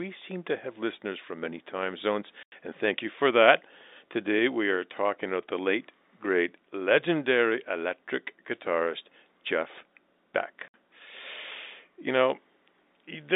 seem to have listeners from many time zones, and thank you for that. Today, we are talking about the late great, legendary electric guitarist Jeff Beck. You know, there